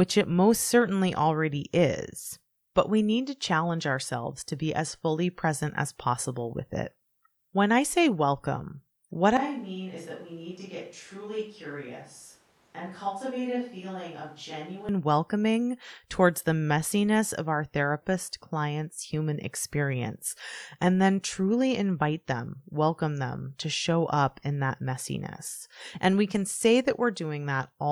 which it most certainly already is. But we need to challenge ourselves to be as fully present as possible with it. When I say welcome, what I mean is that we need to get truly curious, and cultivate a feeling of genuine welcoming towards the messiness of our therapist client's human experience. And then truly invite them, welcome them to show up in that messiness. And we can say that we're doing that all